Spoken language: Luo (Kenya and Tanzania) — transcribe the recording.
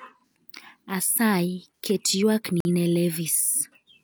asayi ket ywakni ne levis